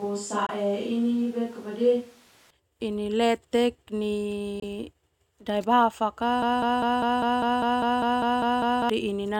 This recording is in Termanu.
sae letek nai daebafak neni